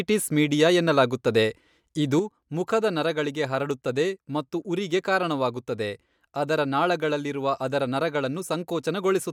Otitis media ಎನ್ನಲಾಗುತ್ತದೆ, ಇದು ಮುಖದ ನರಗಳಿಗೆ ಹರಡುತ್ತದೆ ಮತ್ತು ಉರಿಗೆ ಕಾರಣವಾಗುತ್ತದೆ, ಅದರ ನಾಳಗಳಲ್ಲಿರುವ ಅದರ ನರಗಳನ್ನು ಸಂಕೋಚನಗೊಳಿಸುತ್ತದೆ.